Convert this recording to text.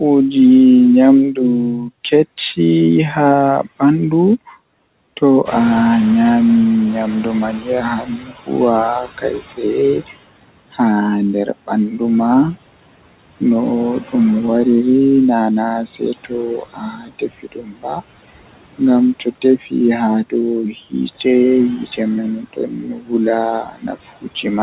yecci haa baawo kanjum woni kaaba wuro makka.